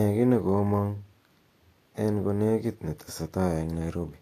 nee gii negomong en konegit netesetai en nairobi